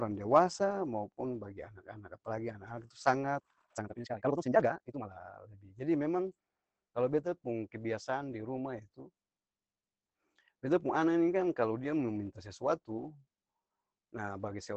orang dewasa, maupun bagi anak-anak apalagi anak-anak tu sangat sangat-apa ni s'kali, kalo katong seng jaga itu malah lebih jadi memang, kalo beta pung kebiasaan di ruma itu, beta pung ana ni kan kalo dia mo minta sesuatu, naa bage